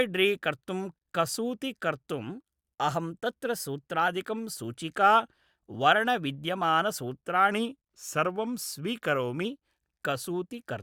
कर्तुं कसूति कर्तुम् अहं तत्र सूत्रादिकं सूचिका वर्णविद्यमानसूत्राणि सर्वं स्वीकरोमि कसूति